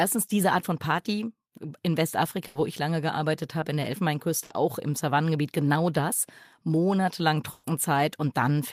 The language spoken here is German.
erstens, diese Art von Party in Westafrika, wo ich lange gearbeitet habe, in der Elfenbeinküste, auch im Savannengebiet, genau das. Monatelang Trockenzeit und dann